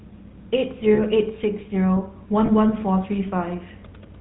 eight zero eight six zero one one four three five